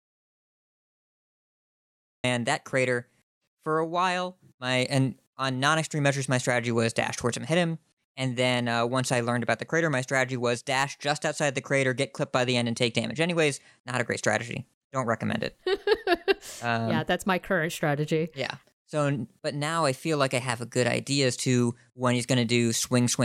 early, man, that crater. For a while, my and on non extreme measures, my strategy was dash towards him, hit him. And then uh, once I learned about the crater, my strategy was dash just outside the crater, get clipped by the end, and take damage. Anyways, not a great strategy. Don't recommend it. um, yeah, that's my current strategy. Yeah. So, but now I feel like I have a good idea as to when he's going to do swing, swing,